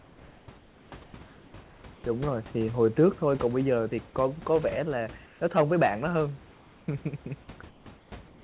đúng rồi thì hồi trước thôi còn bây giờ thì có có vẻ là nó thân với bạn nó hơn